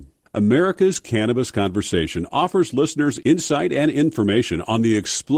America's Cannabis Conversation offers listeners insight and information on the exploding